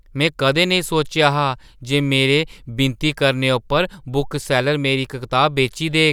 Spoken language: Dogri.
में कदें नेईं सोचेआ हा जे मेरे विनती करने उप्पर बुकसैल्लर मेरी इक किताब बेची देग!